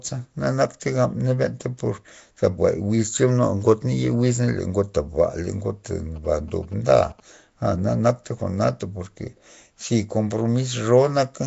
za nagabta jwa'n por sap thap wiz ndob nua got na ye wiz ze le gota ba le gota ba nda ana nakta jwa'na porke thi kompromis ro naka